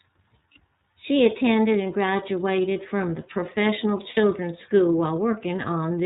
She attended and graduated from the Professional Children's School while working on